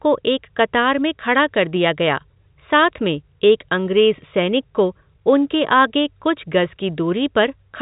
को एक कतार में खड़ा कर दिया गया, साथ में एक अंग्रेज़ सैनिक को उनके आगे कुछ गज़ की दूरी पर